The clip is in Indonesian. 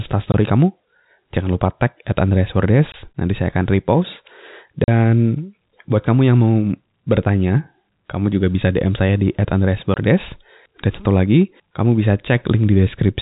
instastory kamu. Jangan lupa tag at Andreas Wordes, nanti saya akan repost. Dan buat kamu yang mau bertanya, kamu juga bisa DM saya di at Andreas Wordes. Dan satu lagi, kamu bisa cek link di deskripsi.